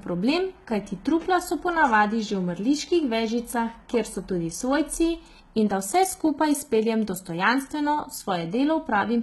problem, kajti trupla so po navadi že v mrliških vežicah, kjer so tudi svojci, in da vse skupaj izpeljem dostojanstveno, svoje delo opravim